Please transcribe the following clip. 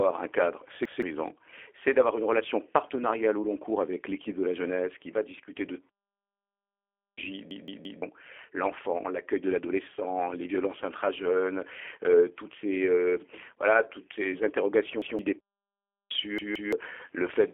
un cadre sécurisant, c'est d'avoir une relation partenariale au long cours avec l'équipe de la jeunesse qui va discuter de tous sociologie, de l'animation, l'enfant, l'accueil de l'adolescent, les violences intra-jeunes, euh, toutes ces euh, voilà, toutes ces interrogations aussi des sur euh, le fait